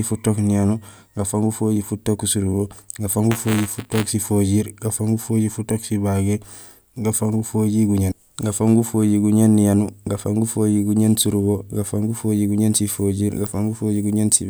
futook niyanuur, gafaak bugaan gufojiir futook surubo, gafaak bugaan gufojiir futook sifojiir, gafaak bugaan gufojiir futook sibagiir, gafaak bugaan gufojiir guñéén, gafaak bugaan gufojiir guñéén niyanuur, gafaak bugaan gufojiir guñéén surubo, gafaak bugaan gufojiir guñéén sifojiir, gafaak bugaan gufojiir guñéén